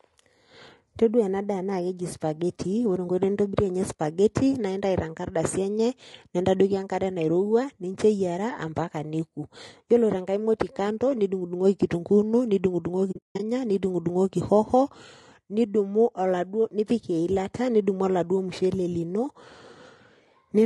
Toduaa ena daa naakeji spaghetti ore enkoitoi nintobirie ninye  spaghetti naa intai tenkardasi enye nintodoiki enkare nairowua ninchoeyiara ampaka neeku. Iyiolo tengai moti kando nidung'udung'oki kitunguu ino nidung'udung'oki ilnyanya nidung'udung'oki hoho nidumu oladuo nipik eilata nidumu oladuo mushele lino